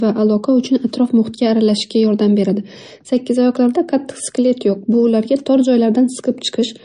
va aloqa uchun atrof muhitga arlashishga yordam beradi. Sakkizoyoqlarda qattiq skelet yo'q bu ularga tor joylardan siqib chiqish